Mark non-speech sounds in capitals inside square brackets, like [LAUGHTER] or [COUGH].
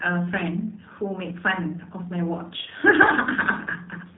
a friend who made fun of my watch [LAUGHS]